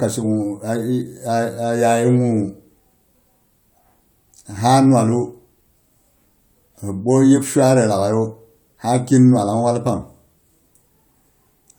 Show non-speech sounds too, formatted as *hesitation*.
lokaci guh ae ai *hesitation* yayi guh ha nwallu hi ɓoyi yip shwade laaghai yu ha kin nwallang waal pang